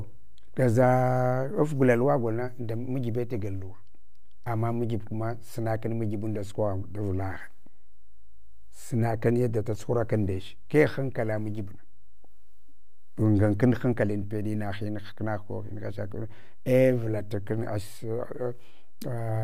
gaza afgla luwa golna nda makibe ta gal luwa, ana makib, kuma suna kun makibum da sukwagha davlagha, sunakan yada da tsuhuraka ndech kegh hankala makibna ɗunsan kan hankali peɗ ina hin hkna, ko hin hasha, ko ei vulta